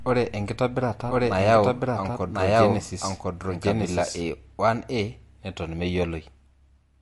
Ore enkitobirata nayau achondrogenesis enkabila e 1A neton meyioloi.